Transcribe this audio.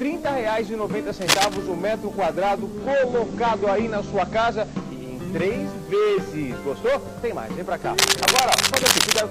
R$ 30,90 o metro quadrado colocado aí na sua casa e três vezes. Gostou? Tem mais, vem pra cá. Agora, sobe aqui, cuidado com